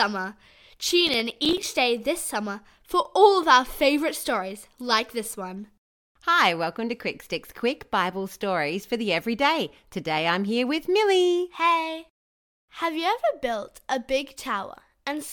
Summer. Tune in each day this summer for all of our favourite stories like this one. Hi, welcome to Quickstick's Quick Bible Stories for the Everyday. Today I'm here with Millie. Hey. Have you ever built a big tower and